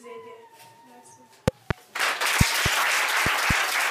aider. Merci.